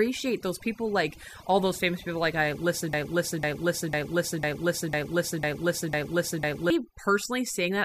appreciate those people like all those famous people like I listed me personally seeing that